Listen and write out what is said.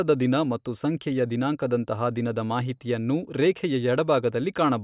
ದಿನ ಮತ್ತು ಸಂಖ್ಯೆಯ ದಿನಾಂಕದಂತಹ ದಿನದ ಮಾಹಿತಿಯನ್ನು ರೇಖೆಯ ಎಡಭಾಗದಲ್ಲಿ